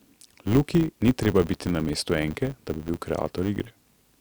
Luki ni treba biti na mestu enke, da bi bil kreator igre.